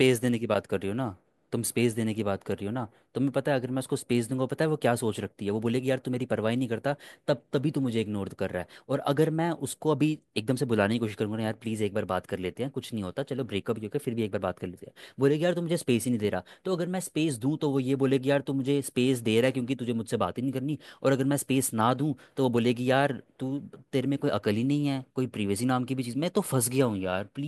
space देने की बात कर रही हो ना तुम स्पेस देने की बात कर रही हो ना तुम्हें पता है अगर मैं उसको स्पेस दूंगा पता है वो क्या सोच रखती है वो बोलेगी यार तू मेरी परवाह ही नहीं करता तब तभी तू मुझे इग्नोर कर रहा है और अगर मैं उसको अभी एकदम से बुलाने की कोशिश करूंगा ना यार प्लीज़ एक बार बात कर लेते हैं कुछ नहीं होता चलो ब्रेकअप ही होकर फिर भी एक बार बात कर लेते हैं बोलेगी यार तू मुझे स्पेस ही नहीं दे रहा तो अगर मैं स्पेस दूँ तो वो ये बोलेगी यार तू मुझे स्पेस दे रहा है क्योंकि तुझे मुझसे बात ही नहीं करनी और अगर मैं स्पेस ना दूँ तो वो बोलेगी यार तू तेरे में कोई अकल ही नहीं है कोई प्रिवेसी नाम की भी चीज़ मैं तो फंस गया हूँ यार